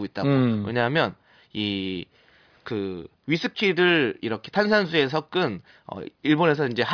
있다고. 음. 왜냐하면 이그 위스키를 이렇게 탄산수에 섞은 어 일본에서 이제